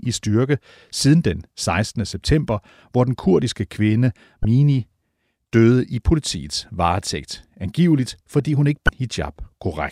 i styrke siden den 16. september, hvor den kurdiske kvinde Amini døde i politiets varetægt, angiveligt fordi hun ikke hijab korrekt.